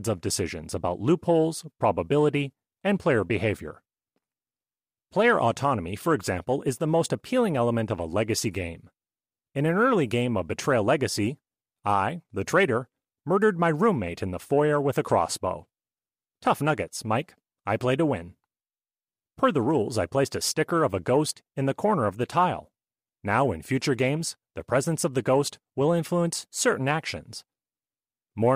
of decisions about loopholes, probability, and player behavior. Player autonomy, for example, is the most appealing element of a legacy game. In an early game of Betrayal Legacy, I, the traitor, murdered my roommate in the foyer with a crossbow. Tough nuggets, Mike. I play to win. Per the rules, I placed a sticker of a ghost in the corner of the tile. Now, in future games, the presence of the ghost will influence certain actions. More